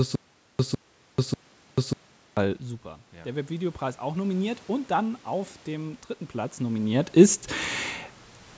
Fall super. Ja. Der Webvideopreis auch nominiert und dann auf dem dritten Platz nominiert ist,